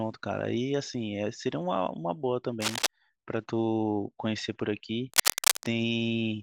Pronto, cara. E assim, é, seria uma, uma boa também para tu conhecer por aqui. Tem,